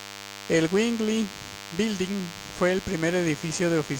El Wrigley Building fue el primer edificio de